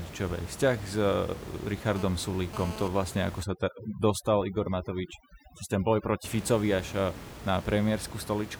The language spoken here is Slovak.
Radičovej, vzťah s eh, Richardom Sulíkom, to vlastne ako sa ta, dostal Igor Matovič cez ten boj proti Ficovi až eh, na premiérskú stoličku,